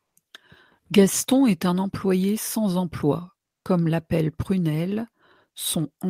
Gaston est un employé sans emploi, comme l'appelle Prunelle, son en